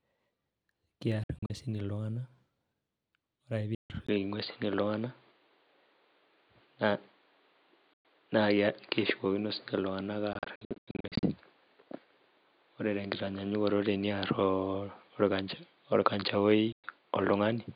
kiar ing'uesin iltung'anak. Ore ake piar ing'uesin iltung'anak, na keshukokino sinche iltung'anak aar ing'uesin. Ore tenkinyanyukoto eniar orkanchao oltung'ani,